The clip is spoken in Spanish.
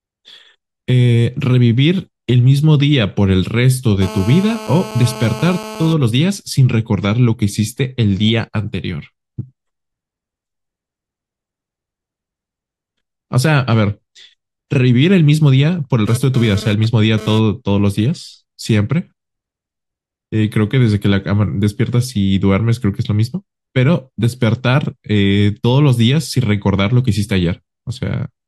eh, revivir el mismo día por el resto de tu vida o despertar todos los días sin recordar lo que hiciste el día anterior. O sea, a ver, revivir el mismo día por el resto de tu vida, o sea, el mismo día todo, todos los días, siempre, Eh, creo que desde que la cama- despiertas y duermes, creo que es lo mismo. Pero despertar eh, todos los días sin recordar lo que hiciste ayer. O sea,